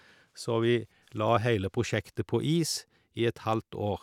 Så vi la heile prosjektet på is i et halvt år.